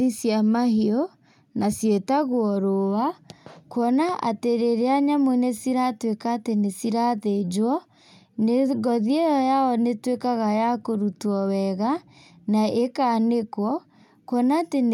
cia mahiũ, na ciĩtagwo rũa, kuona atĩ rĩrĩa nyamũ nĩciratuĩka atĩ nĩcirathĩnjwo, nĩ ngothi ĩyo yao nĩ ĩtuĩkaga ya kũrutwo wega, na ĩkanĩkwo, kuona atĩ